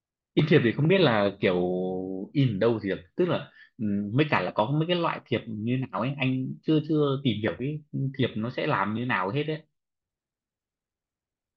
in thiệp thì không biết là kiểu in ở đâu thiệp tức là ừ, mới cả là có mấy cái loại thiệp như nào ấy anh chưa chưa tìm hiểu cái thiệp nó sẽ làm như nào hết ấy